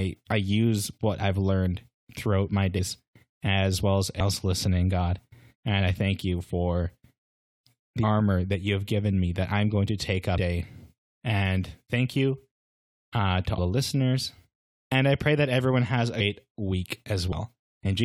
I use what I've learned throughout my days, as well as else listening, God. And I thank you for the armor that you have given me that I'm going to take up day. And thank you uh, to the listeners. And I pray that everyone has a great week as well. In